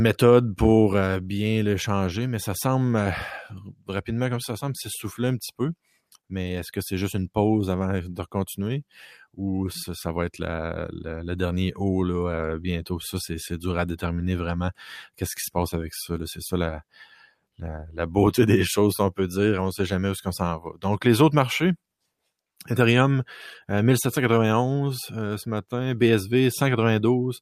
méthode pour euh, bien le changer, mais ça semble, euh, rapidement comme ça, ça semble s'essouffler un petit peu. Mais est-ce que c'est juste une pause avant de continuer ou mmh. ça, va être le dernier haut euh, bientôt? Ça, c'est dur à déterminer vraiment qu'est-ce qui se passe avec ça. C'est ça la, la, beauté des choses, on peut dire. On ne sait jamais où est-ce qu'on s'en va. Donc, les autres marchés, Ethereum, 1791 euh, euh, ce matin, BSV 192.